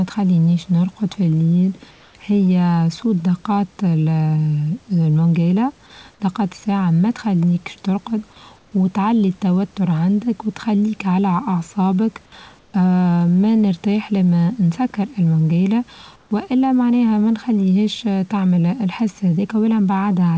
تخلينيش نرقد في الليل هي صوت دقات ال-المانجيلا دقات الساعة ما تخليكش ترقد وتعلي التوتر عندك وتخليك على أعصابك، آآ ما نرتاح لما نفكر المانجيلا والا معناها ما نخليهاش تعمل الحس هاذيكا ولا نبعدها